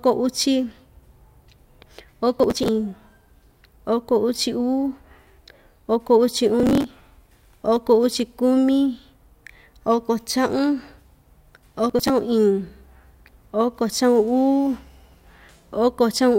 uchi, oko uchi iin, oko uchi uu, oko uchi uñi, oko uchi kumi, oko cha'un, oko cha'un iin, oko cha'un uu, oko cha'un